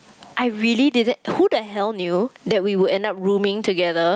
I really didn't who the hell knew that we would end up rooming together